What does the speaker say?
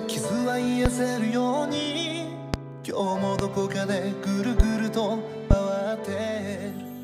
傷は癒せるようにをもどこかでぐるぐると回って